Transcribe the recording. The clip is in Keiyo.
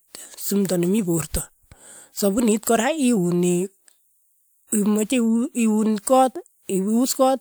sumto ne mii poorto, sapunit kora iune imache iuun koot iuus koot,